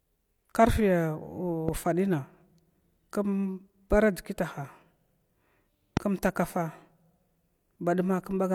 karfiya ufadina km bara dgitaha km takafa baduma kum